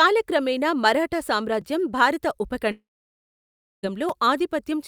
కాలక్రమేణా, మరాఠా సామ్రాజ్యం భారత ఉపఖండంలో భాగంలో ఆధిపత్యం